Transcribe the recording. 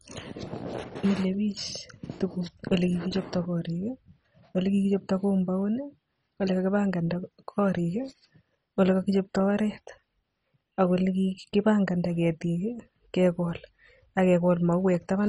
Milebich tuguj olekikichopta karik olekikichopta compound olekakibanganda karikolekakichopta oret ak olekikibanganda ketik i agekol mauwek tabantaban.